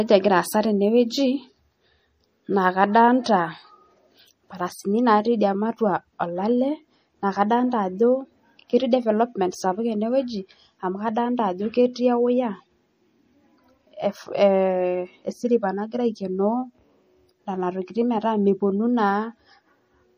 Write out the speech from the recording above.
kegira aasa naa kadolta ajo ketii imbartan , nadolta ajo ketii development enewueji amu kadolta ajo ketii ewaya amu keibooyo naa nena tokitin metaa meponu naa